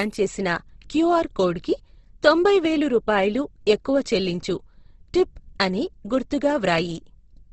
చేసిన క్యూఆర్ కోడుకి తొంభై వేలు రూపాయలు ఎక్కువ చెల్లించు, టిప్ అని గుర్తుగా వ్రాయి